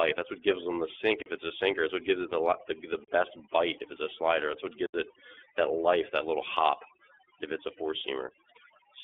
life. That's what gives them the sink if it's a sinker. It's what gives it the, the, the best bite if it's a slider. That's what gives it that life, that little hop if it's a four seamer.